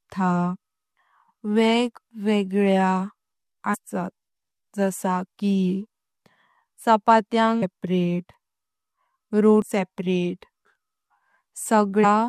सुधा वेग वेगळे असतात जशा की चपाट्यांच्या सापरेट, रोटिंग सापरेट, सगळ्यांक